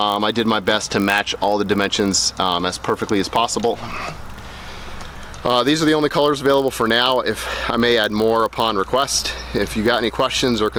Um, I did my best to match all the dimensions um, as perfectly as possible. Uh, these are the only colors available for now. If I may add more upon request. If you got any questions or